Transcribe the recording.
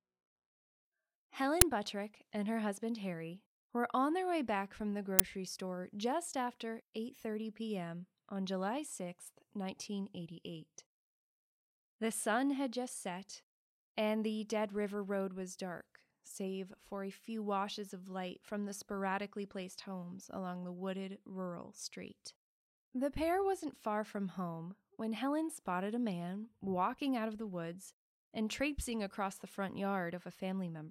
Helen Buttrick and her husband Harry were on their way back from the grocery store just after 8:30 p.m. on July 6, 1988. The sun had just set and the Dead River Road was dark, save for a few washes of light from the sporadically placed homes along the wooded rural street. The pair wasn't far from home when Helen spotted a man walking out of the woods and traipsing across the front yard of a family